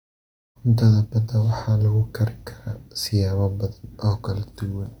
Cuntada badda waxaa lagu karin karaa siyaabo badan oo kala duwan.